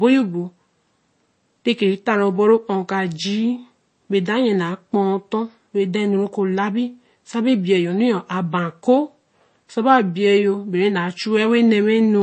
Ōbor yor bōo, tteē kire ttāaru bor Ō ka jii, baē deē yen ba kpa-oton wen daā e-nuealaa bīī saā bīī biyen īnn̄ a ban. Coō saā beē ebie yor beē re n̄na chu waā wen nn̄a maā-nu